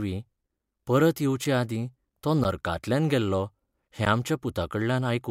परत येवचेआदीं तो नर्कांतल्यान गेल्लो हें आमच्या पुताकडल्यान आयकून